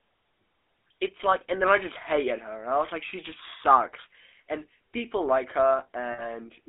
it's like, and then I just hated her. I was like, she just sucks. And people like her, and